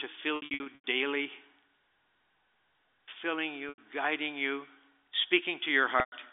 to fill you daily? Filling you, guiding you, speaking to your heart?